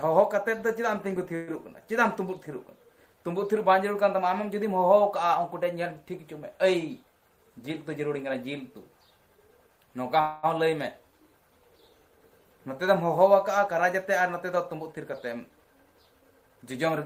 होहो कते द तो चिदाम तिंगु थिरु तुम्बु थिरु तुम्बु थिरु बां जरूर तम तो आम जुदी होहो उनको ठीक चो में ऐ जिल तो जरूर जिल तो नौका हो लई में नते दम होहो का करा जते नते तुम्बु थिर कते जुजम